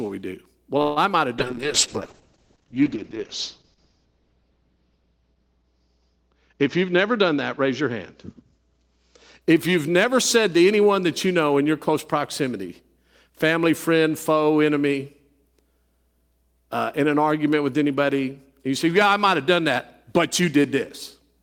what we do. Well, I might have done this, but you did this. If you've never done that, raise your hand. If you've never said to anyone that you know in your close proximity, family, friend, foe, enemy, uh, in an argument with anybody, you say, Yeah, I might have done that, but you did this.